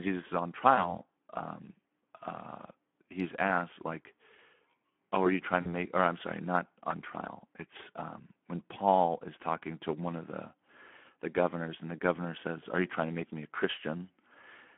Jesus is on trial, um, uh, he's asked, like, oh, are you trying make, or I'm sorry, not on trial. It's um, when Paul is talking to one of the, the governors, and the governor says, are you trying to make me a Christian?